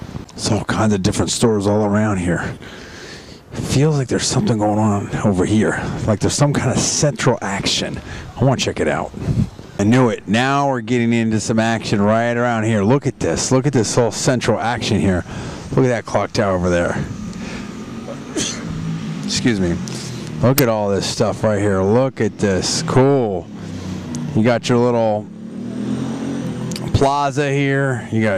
It's all kinds of different stores all around here. feels like there's something going on over here. Like there's some kind of central action. I want to check it out. I knew it. Now we're getting into some action right around here. Look at this. Look at this whole central action here. Look at that clock tower over there. Excuse me. Look at all this stuff right here. Look at this. Cool. You got your little plaza here. You got